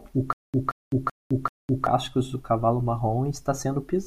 O cascos do cavalo marrom e está sendo